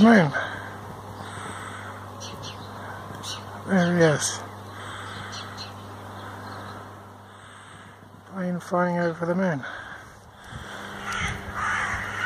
moon there he is plane flying over the moon